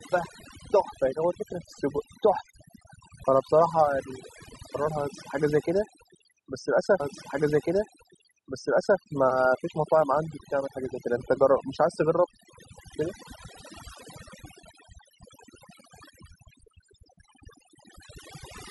تحفه يعني هو الفكره في السجق تحفه فانا بصراحه يعني قررها حاجه زي كده بس للاسف ما فيش مطاعم عندي بتعمل حاجه زي كده انت جرب مش عايز تجرب كده